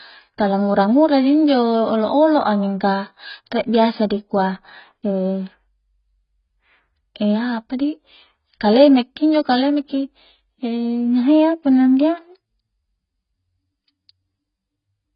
tala ngura-nguraji injo olo-olo a mingka rie biasa dikua apadi kaleme kinjo kaleme ki nyaha iya punna ni anui